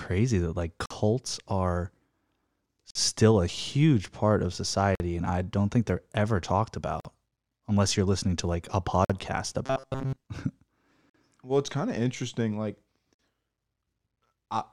crazy that like cults are still a huge part of society and I don't think they're ever talked about unless you're listening to like a podcast about them. well, it's kind of interesting like I,